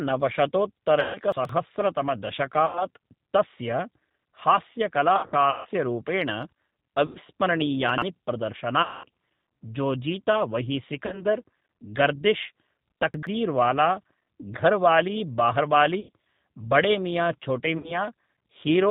नवत्यधिकनवशतोत्तरैकसहस्रतमदशकात् तस्य हास्यकलाकारस्य रूपेण अविस्मरणीयानि प्रदर्शनानि, जो जीता वही सिकन्दर, गर्दिश्, तक़दीरवाला, घरवाली बाहरवाली, बड़े मियां छोटे हीरो